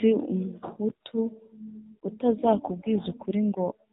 umuhutu utazakubwiza ukuri ngo